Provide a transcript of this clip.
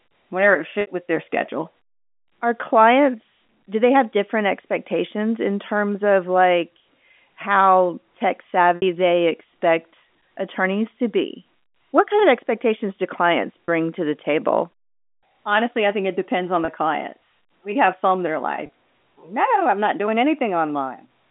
whenever it fit with their schedule. Our clients, do they have different expectations in terms of like how tech savvy they expect attorneys to be. What kind of expectations do clients bring to the table? Honestly, I think it depends on the clients. We have some that are like, no, I'm not doing anything online.